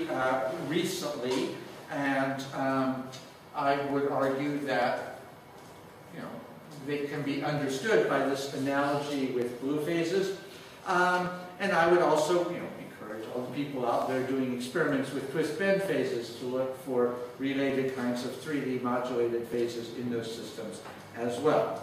uh, recently, and um, I would argue that you know they can be understood by this analogy with blue phases. Um, and I would also you know, encourage all the people out there doing experiments with twist bend phases to look for related kinds of 3D modulated phases in those systems as well.